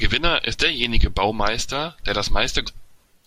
Gewinner ist derjenige Baumeister, der das meiste